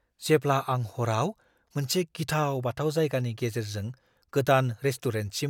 जेब्ला आं हराव मोनसे गिथाव-बाथाव जायगानि गेजेरजों गोदान रेस्टुरेन्टसिम